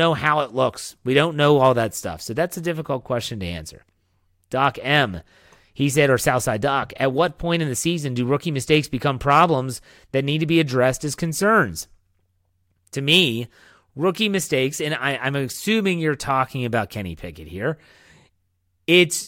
know how it looks. We don't know all that stuff. So that's a difficult question to answer. Doc M he said, or Southside Doc, at what point in the season do rookie mistakes become problems that need to be addressed as concerns? To me, rookie mistakes, and I, I'm assuming you're talking about Kenny Pickett here, it's